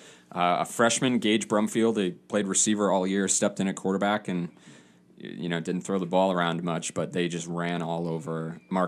uh, a freshman, Gage Brumfield, he played receiver all year, stepped in at quarterback, and you know didn't throw the ball around much, but they just ran all over Mark